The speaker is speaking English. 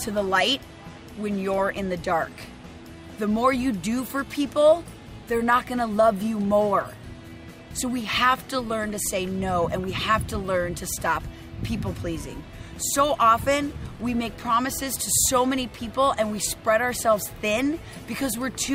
the light when you're in the dark. The more you do for people, they're not gonna love you more. So we have to learn to say no and we have to learn to stop people pleasing. So often we make promises to so many people and we spread ourselves thin because we're too